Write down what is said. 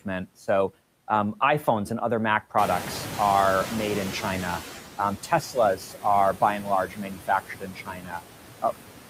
engagement. So, um, iPhones and other Mac products are made in China. Um, Teslas are by and large manufactured in China. Uh,